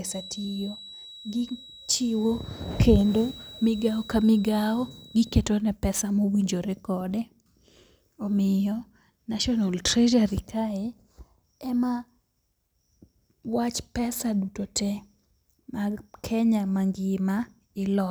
pesa tiyo. Gi chiwo kendo migao ka migawo giketone pesa mowinjore kode. Omiyo National Treasury kae ema wach pesa duto te mag Kenya mangima